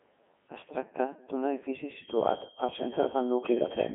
Es tracta d'un edifici situat al centre del nucli de Tremp,